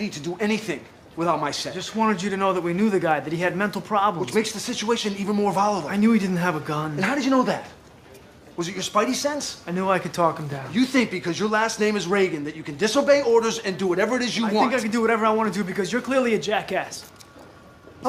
to do anything without my say. I just wanted you to know that we knew the guy, that he had mental problems. Which makes the situation even more volatile. I knew he didn't have a gun. And how did you know that? Was it your spidey sense? I knew I could talk him down. You think because your last name is Reagan that you can disobey orders and do whatever it is you I want? I think I can do whatever I want to do because you're clearly a jackass.